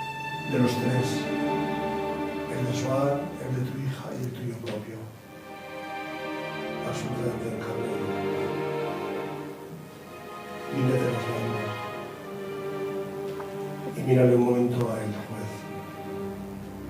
los tres, el de Suárez, el de tu hija y el tuyo propio. Absolutamente Mírale un momento a él,